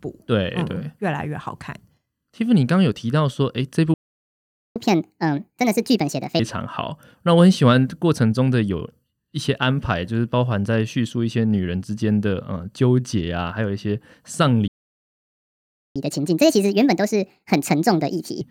步，对对，越来越好看。Tiff，你刚刚有提到说，哎，这部片，嗯，真的是剧本写的非常好。那我很喜欢过程中的有一些安排，就是包含在叙述一些女人之间的嗯纠结啊，还有一些丧礼的情境，这些其实原本都是很沉重的议题，